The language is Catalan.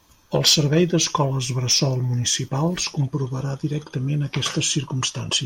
El Servei d'Escoles Bressol Municipals comprovarà directament aquestes circumstàncies.